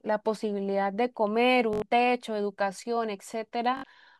la posibilidad de comer, un techo, educación, etcétera,